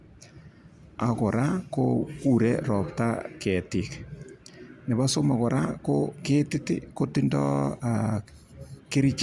ak kora ko kurei ropta ketik. Nebo somok kora ketit kotinyei kerichek